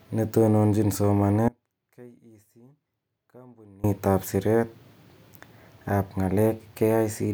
Netononjin somanet kambunit ab siret ab ng'alek KICD